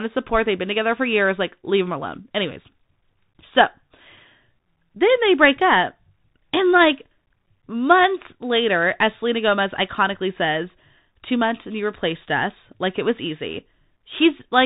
support. They've been together for years. Like leave them alone. Anyways. So then they break up and like months later, as Selena Gomez iconically says, two months and you replaced us like it was easy. He's like